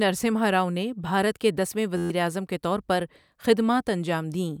نرسمہا راؤ نے بھارت کے دس ویں وزیر اعظم کے طور پر خدمات انجام دیں۔